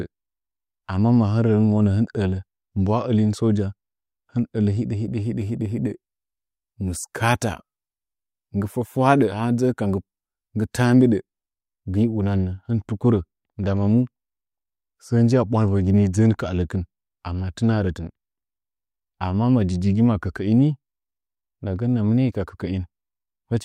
amma ma him mɨ rɚ mɨ ɚlɚ ba’wa ɚlin saja ɚlɚ ɚhiɗɚ hiɗɚ mɨskaata nggi fwafwaɨɗ ha dzɚɚn ka nggɨ taam biɗɚ gɨi unan nɚ hɨn mɨ tukurɚ nda mu sɚ nji a ɓwandɨvɚgi ni dztɚn ka ɚlɚkɨn amma tɨna rɚtɨn amma ma jijigi mamakɚkɚɚni ndagɚn hɨno mɨniayi ka kɚkɚ’in hɨchi